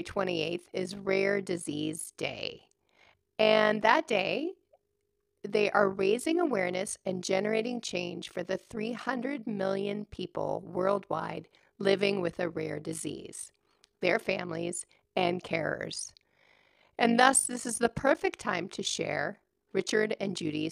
28th is Rare Disease Day. And that day, they are raising awareness and generating change for the 300 million people worldwide living with a rare disease, their families, and carers. And thus, this is the perfect time to share Richard and Judy's